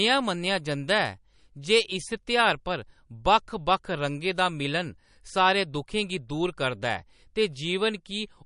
नेहा मन्नेआ जंदा ऐ जे इस त्यहार पर बक्ख-बक्ख रंगें दा मिलन सारे दुखें गी दूर करदा ऐ ते जीवन गी